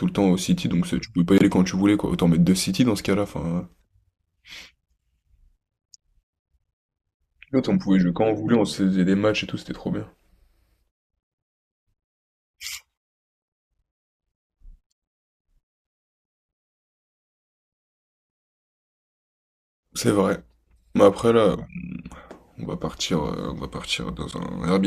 tout le temps au city, donc c'est tu pouvais pas y aller quand tu voulais quoi. Autant mettre deux city dans ce cas-là, enfin, l'autre on pouvait jouer quand on voulait, on se faisait des matchs et tout, c'était trop bien. C'est vrai. Mais après là, on va partir, heu, on va partir dans un